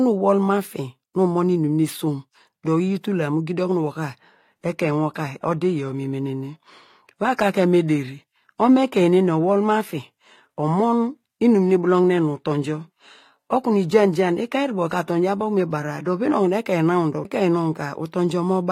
iwol mu afin nu umon inum nu isom dor uyi tul la mu gidi okunu wo ka ekein wor ka ka ode iyor mi menene, va kakem ederi omo ekein neni owol mu afin, omon inu nu ibulogne nu utonjor okunu ijanjan ekein rubo ka atonjo abo kunu mi bara dor oveni ekein nonw dor, ekein nonw ka utonjo mo